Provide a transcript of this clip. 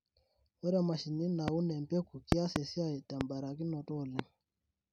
Ore mashini naun empeku kias esiai tembarakinoto oleng.